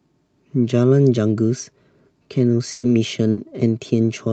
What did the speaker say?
Jalan Janggus Canossian Mission and Tien Chor